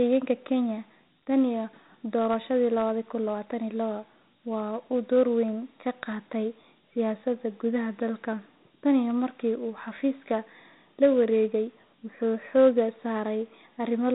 xigeenka Kenya tan iyo doorashadii lawadi kun lawatan iyo lawa, waxa uu door weyn ka qaatay siyaasadda gudaha dalka. Tan iyo markii uu xafiiska la wareegay, wuxuu xoogga saaray arrimo